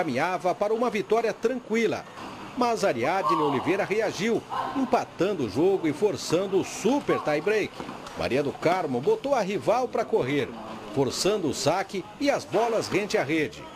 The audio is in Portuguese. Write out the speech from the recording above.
caminhava para uma vitória tranquila mas Ariadne Oliveira reagiu, empatando o jogo e forçando o super tie-break. Maria do Carmo botou a rival para correr, forçando o saque e as bolas rente à rede.